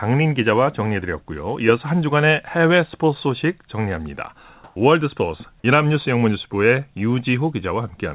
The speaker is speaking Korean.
박민 기자와 정리해드렸고요. 이어서 한 주간의 해외 스포츠 소식 정리합니다. 월드 스포츠 이남뉴스 영문뉴스부의 유지호 기자와